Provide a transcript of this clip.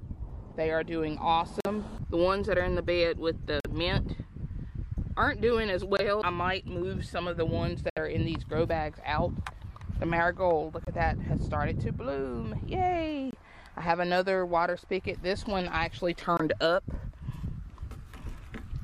they are doing awesome. The ones that are in the bed with the mint aren't doing as well. I might move some of the ones that are in these grow bags out the marigold, look at that, has started to bloom. Yay! I have another water spigot. This one I actually turned up